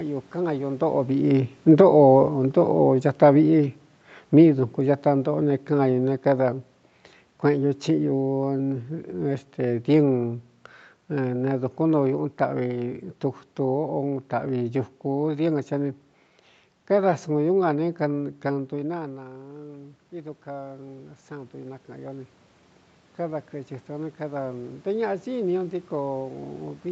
ñu káanñu ntóꞌo viꞌi ntōꞌo ntóꞌo ñata viꞌí míꞌi dukun ñata ntoꞌo ne kán ñū ne káda kueꞌen ñ chiꞌin ñu este diɨu ne dūkún nuu uꞌún taꞌvi tutū oun taꞌvi dukū diɨɨnga cá ni káda suun ñú nga ne kaꞌntuinána ídu ka sánntu i nákɨ̄ꞌɨn ió ne káda kɨchɨ st o ne kada nté ñaꞌa sí íni ñú ntíko vi